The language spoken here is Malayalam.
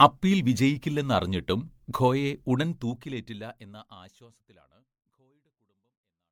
അപ്പീൽ വിജയിക്കില്ലെന്ന് അറിഞ്ഞിട്ടും ഖോയെ ഉടൻ തൂക്കിലേറ്റില്ല എന്ന ആശ്വാസത്തിലാണ് ഖോയുടെ കുടുംബം എന്നാണ്